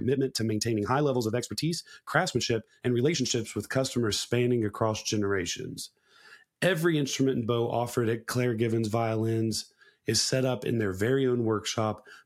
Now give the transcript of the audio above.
commitment to maintaining high levels of expertise, craftsmanship, and relationships with customers spanning across generations. Every instrument and bow offered at Claire Givens Violins is set up in their very own workshop